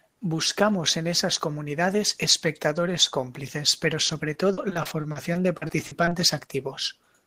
Buscamos en esas comunidades espectadores-cómplices pero sobre todo, la formación de participantes activos.